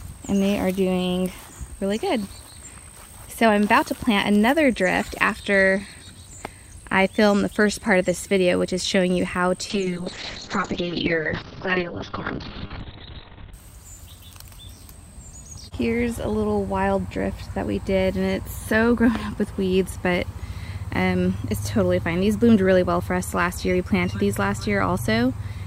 and they are doing really good. So I'm about to plant another drift after I film the first part of this video, which is showing you how to propagate your gladiolus corms. Here's a little wild drift that we did and it's so grown up with weeds but um, it's totally fine. These bloomed really well for us last year. We planted these last year also